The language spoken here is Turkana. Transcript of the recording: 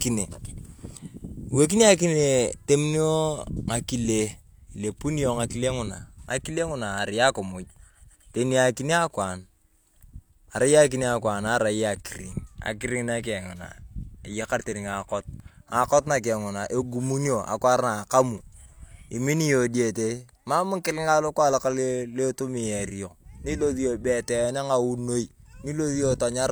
akine ewekine akine tominio ngakile ilepanio ngakile nguna ngakile inguna erai akimuj tani akine akwan irai akwan irai akiringi. Akiringi nakeng’e ngina eyakar tani ngakot ngakot nake nguna egumunio akwar nakamu imina iyong diyete mam ngikiling’a lukalak itumiari iyong nilosi iyong be teen ng’awonoi tanyara